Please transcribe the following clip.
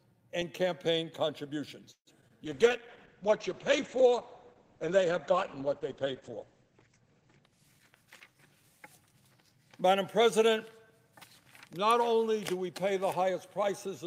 and campaign contributions. You get what you pay for, and they have gotten what they paid for. Madam President, not only do we pay the highest prices